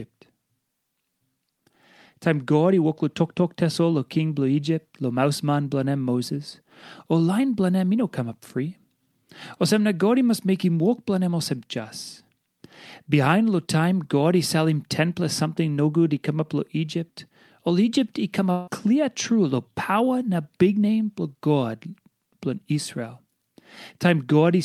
Time God walk lo tok tok teso lo king blue Egypt, lo mouse man blanem Moses, o line blanem mino come up free. Osemna he must make him walk blanem osem jas. Behind lo time God he sell him ten plus something no good he come up lo Egypt, o Egypt he come clear true lo power na big name blo God blan Israel. Time gori